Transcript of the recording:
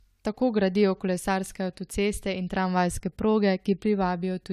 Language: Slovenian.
Tako gradijo kolesarske avtoceste in tramvajske proge, ki privabijo